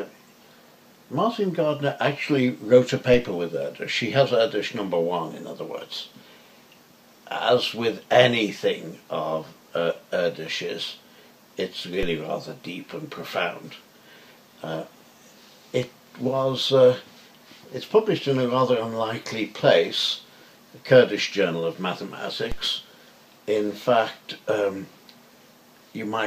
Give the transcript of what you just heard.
Martin Gardner actually wrote a paper with Erdős. She has Erdős number one, in other words. As with anything of uh, Erdős's, it's really rather deep and profound. Uh, it was, uh, it's published in a rather unlikely place, the Kurdish Journal of Mathematics. In fact, um, you might